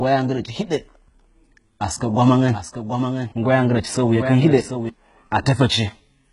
nggwaya anggɨrəchi hiɗə a sɨkə gwaməngən, nggwa a nggɨrəchi sə wuye kɨn hiɗə a təfəchi